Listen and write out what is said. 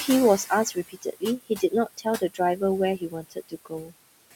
he was asked repeatedly he did not tell the driver where he wanted to go